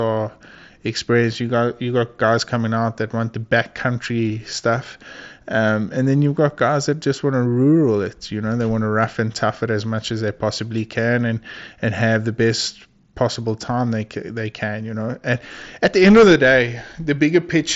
star experience. You got you got guys coming out that want the backcountry stuff, um, and then you've got guys that just want to rural it. You know, they want to rough and tough it as much as they possibly can, and and have the best possible time they they can. You know, and at the end of the day, the bigger picture